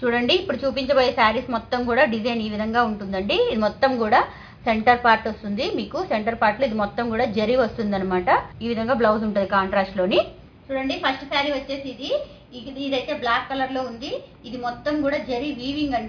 చూడండి ఇప్పుడు చూపించబోయే శారీస్ మొత్తం కూడా డిజైన్ ఈ విధంగా ఉంటుందండి ఇది మొత్తం కూడా సెంటర్ పార్ట్ వస్తుంది మీకు సెంటర్ పార్ట్లో ఇది మొత్తం కూడా జరి వస్తుంది అనమాట ఈ విధంగా బ్లౌజ్ ఉంటుంది కాంట్రాస్ట్లోని చూడండి ఫస్ట్ శారీ వచ్చేసి ఇది ఇదైతే బ్లాక్ కలర్ లో ఉంది ఇది మొత్తం కూడా జరి వీవింగ్ అండి